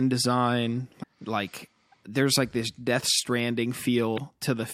design, like there's like this death stranding feel to the